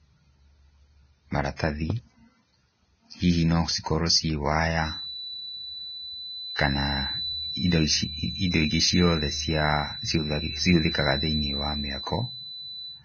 maratathi, hihi no cikorwo ciĩ waya, kana indo ici, indo ingĩ cioothe cia cihũthĩg cihũthĩkaga thĩiniĩ wa mĩako.